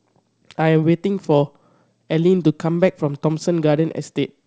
I am waiting for Aleen to come back from Thomson Garden Estate